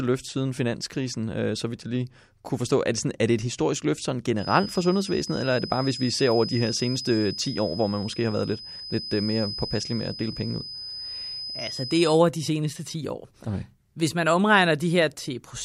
løft siden finanskrisen, uh, så vi til lige kunne forstå, er det, sådan, er det et historisk løft sådan generelt for sundhedsvæsenet, eller er det bare, hvis vi ser over de her seneste 10 år, hvor man måske har været lidt, lidt øh, mere påpasselig med at dele penge ud? Altså, det er over de seneste 10 år. Okay. Hvis man omregner de her til